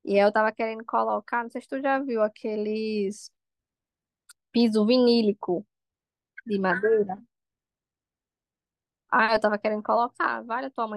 E aí eu tava querendo colocar, não sei se tu já viu aqueles piso vinílico de madeira. Ah, eu tava querendo colocar. Vale, a tua mãe